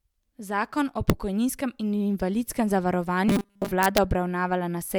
Zakon o pokojninskem in invalidskem zavarovanju bo vlada obravnavala na